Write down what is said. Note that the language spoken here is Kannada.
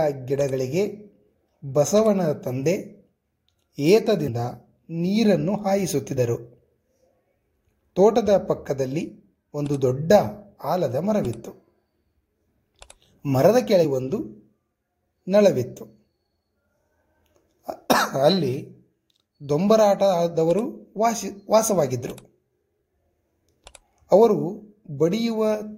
ಗಿಡಗಳಿಗೆ ಬಸವನ ತಂದೆ ಏತದಿಂದ ನೀರನ್ನು ಹಾಯಿಸುತ್ತಿದ್ದರು ತೋಟದ ಪಕ್ಕದಲ್ಲಿ ಒಂದು ದೊಡ್ಡ ಆಲದ ಮರವಿತ್ತು ಮರದ ಕೆಳಗೆ ಒಂದು ನಳವಿತ್ತು ಅಲ್ಲಿ ದೊಂಬರಾಟ ಆದವರು ವಾಸಿ ವಾಸವಾಗಿದ್ದರು ಅವರು ಬಡಿಯುವ